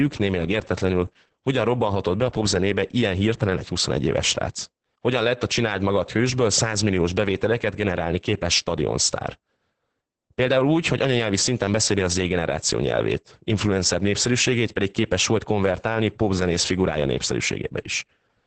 némileg értetlenül, hogyan robbanhatott be a popzenébe ilyen hirtelen egy 21 éves srác hogyan lett a Csináld magad hősből 100 milliós bevételeket generálni képes stadionsztár. Például úgy, hogy anyanyelvi szinten beszéli a Z-generáció nyelvét, influencer népszerűségét pedig képes volt konvertálni popzenész figurája népszerűségébe is.